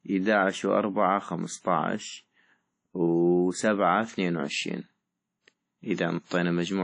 ايدعش و اربعة خمصطعش وسبعة ثنين وعشين ، اذا انطينا مجموعيعني